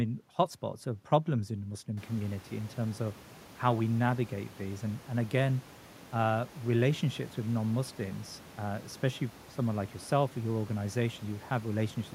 hotspots of problems in the Muslim community in terms of how we navigate these. And, and again, uh, relationships with non Muslims, uh, especially someone like yourself or your organization, you would have relationships